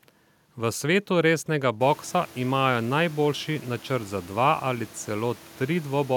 V svetu resnega boksa imajo najboljši načrt za dva, ali celo tri dvoboje